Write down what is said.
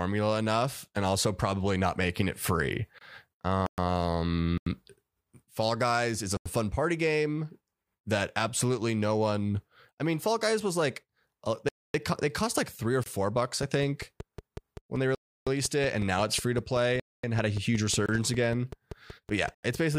formula enough, and also probably not making it free. Um, Fall Guys is a fun party game that absolutely no one. I mean, Fall Guys was like uh, they co- they cost like three or four bucks, I think, when they released it, and now it's free to play and had a huge resurgence again. But yeah, it's basically just Kirby Fall Guys.